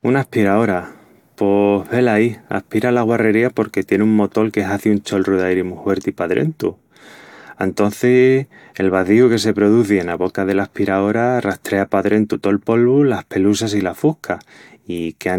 Una aspiraora... pos velaí aspira la guarrería porque tien un motol que hazi un cholru d'airi mu huerti pa drentu. Antocis, el vazíu que se produzi ena boca dela aspiraora rastrea pa drentu tol polvu, las pelusas i la fusca, i quean